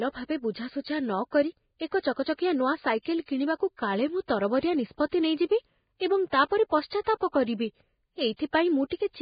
ଭଲଭାବେ ବୁଝାସୁଝା ନକରି ଏକ ଚକଚକିଆ ନୂଆ ସାଇକେଲ କିଣିବାକୁ କାଳେ ମୁଁ ତରବରିଆ ନିଷ୍ପତ୍ତି ନେଇଯିବି ଏବଂ ତା ପରେ ପଶ୍ଚାତାପ କରିବି, ଏଇଥିପାଇଁ ମୁଁ ଟିକେ